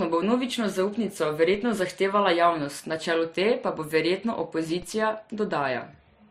bo vnovično zaupnico verjetno zahtevala javnost, na čelu te pa bo verjetno opozicija, dodaja.